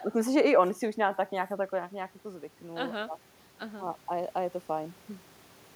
myslím si, že i on si už nějak tak nějak, tak, nějak, nějak to zvyknul aha, a, aha. A, a, je, a je to fajn.